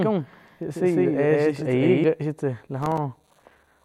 caum éh shiu tsá aih gie shiu tsá la oh.